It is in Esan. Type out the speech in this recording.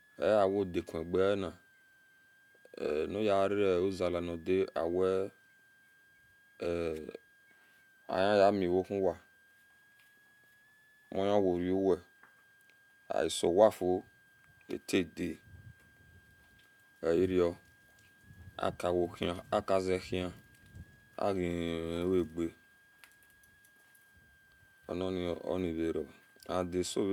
eawodaku dae niyeruzel inda awe ahieyemiuohwa mohie woruwe asowafao atada euro akohi akozehifio aganioga onivaor and